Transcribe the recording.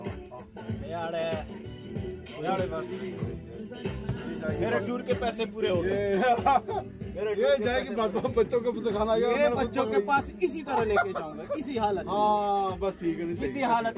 ये आ है मेरे टूर के पैसे पूरे हो गए मेरे ये जाएगी बच्चों को दिखाना ये बच्चों तो के पास इसी तरह लेके जाऊंगा इसी हालत हाँ बस ठीक है इसी हालत